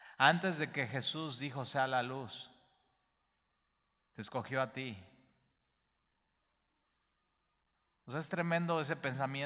Antes de que Jesús dijo sea la luz, te escogió a ti. O sea, es tremendo ese pensamiento.